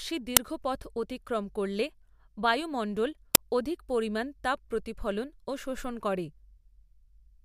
দীর্ঘপথ অতিক্রম করলে বায়ুমণ্ডল অধিক পরিমাণ তাপ প্রতিফলন ও শোষণ করে।